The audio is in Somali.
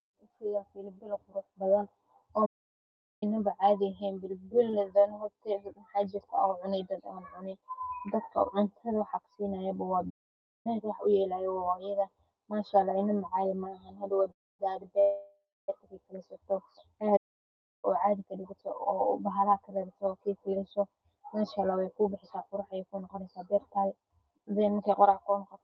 waa bili bili qurux badan, dadka waxaa cuntaada sinaya waa inawa cadhi ma aha, beertaada qurux ayey ku noqoneysa inawa cadhi maaha lawa